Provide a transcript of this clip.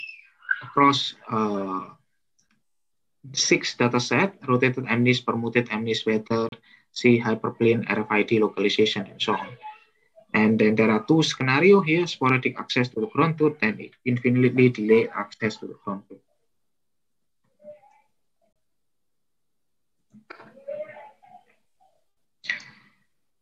across uh, six set rotated MNIST, permuted MNIST, weather, see hyperplane, RFID, localization, and so on. And then there are two scenario here, sporadic access to the ground truth and infinitely delay access to the ground truth.